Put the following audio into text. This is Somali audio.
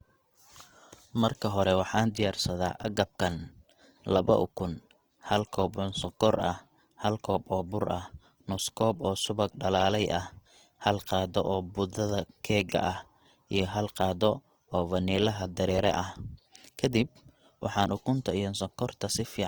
Marki hore waxaan diyaarsadaa agabkan laba ukun, hal koob oo sokor ah, hal koob oo bur ah, nus koob oo subag dalaale ah, hal qaado oo budada keeka ah, iyo hal qaado oo vanilaha dareere ah, kadib waxaan ukunta iyo sokorta si